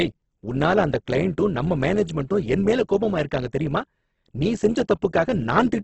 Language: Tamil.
ஏய் உன்னால அந்த கிளையண்டும் நம்ம மேனேஜ்மெண்டும் என் மேல கோபமா இருக்காங்க, தெரியுமா? நீ செஞ்ச தப்புக்காக நான் திட்டு